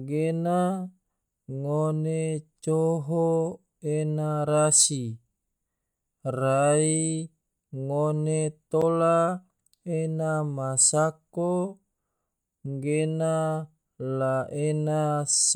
gena ngone coho ena rasi, rai ngone tola ena ma sako gena la ena